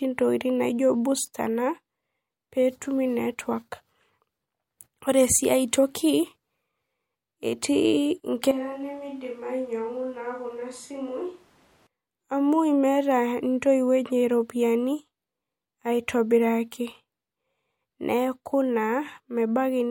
nijo ine busta petumi network ore si aitoki etii nkera nemeidim ainyangu kuna simui amu meeta ntoiwuo eny ropiyani aitobiraki neaku mebaki